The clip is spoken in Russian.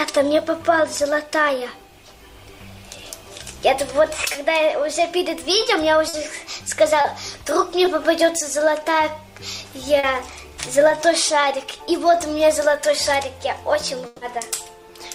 мне попалась золотая. Я вот, когда я уже перед видео, я уже сказала, вдруг мне попадется золотая, я, золотой шарик. И вот у меня золотой шарик, я очень рада.